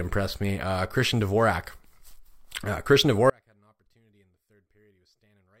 impress me. Uh, Christian Dvorak uh, Christian Dvorak